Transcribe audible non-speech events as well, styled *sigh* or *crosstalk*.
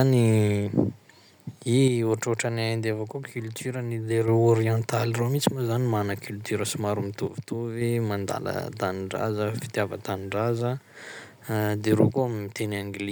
zany i ohatrohatran'i Inde avao koa culture-ny, ivero ôrientaly ireo mihtsy ma zany mana culture somary mitovitovy, mandala tanindraza, fitiava-tanindraza, *hesitation* de reo koa miteny anglisy